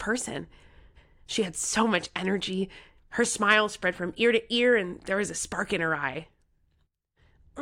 person. She had so much energy. Her smile spread from ear to ear, and there was a spark in her eye.